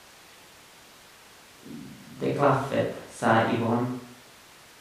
Det klaffet , sa Yvonne.